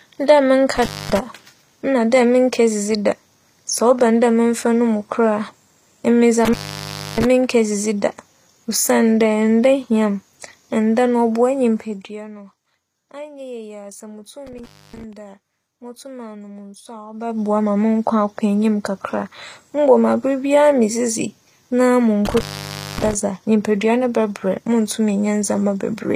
Dɛ mennkɛda nna mennkedzidzi da, sɛ ͻba no dɛ memfa no mu kor a, emi dza mennkedzidzi da osiandɛ nda hia me. Nda boa nyimpadua no, annyɛ yie a sɛ mutum nda a, mobotum m'anom nsu a ͻbͻboa ma me nkwa akͻ enya kakra mbom aber biara midzidzi na munnkotum dze a, nyimpadua no bɛberɛ munntum nnyɛ ndzɛmba beberee.